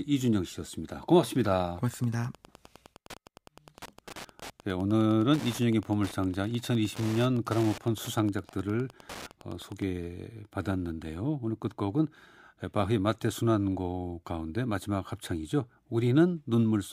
이준영 씨였습니다. 고맙습니다. 고맙습니다. 네, 오늘은 이준영의 보물상자 2020년 그라모폰 수상작들을 어, 소개받았는데요. 오늘 끝곡은 네, 바흐의 마테 순환곡 가운데 마지막 합창이죠. 우리는 눈물